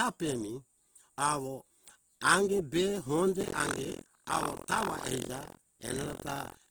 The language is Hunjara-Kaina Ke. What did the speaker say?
jape mi awo ange be honje ange awo tawa eija enanata